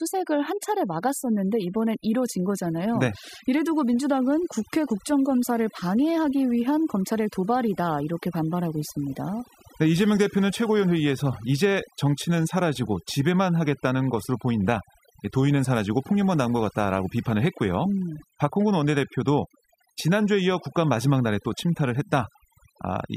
수색을 한 차례 막았었는데 이번엔 이뤄진 거잖아요. 네. 이를 두고 민주당은 국회 국정검사를 방해하기 위한 검찰의 도발이다 이렇게 반발하고 있습니다. 네, 이재명 대표는 최고위원 회의에서 이제 정치는 사라지고 지배만 하겠다는 것으로 보인다. 예, 도의는 사라지고 폭력만 남은 것 같다라고 비판을 했고요. 음. 박홍근 원내대표도 지난주에 이어 국감 마지막 날에 또 침탈을 했다. 아, 이